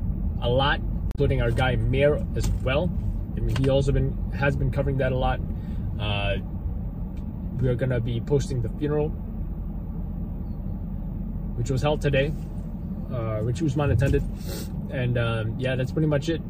a lot, including our guy Mayor as well. I mean, he also been has been covering that a lot. Uh, we are gonna be posting the funeral, which was held today, uh, which Usman attended, and um, yeah, that's pretty much it.